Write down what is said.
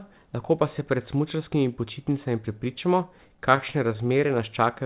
lahko pa se pred smučarskimi počitnicami prepričamo, kakšne razmere nas čakajo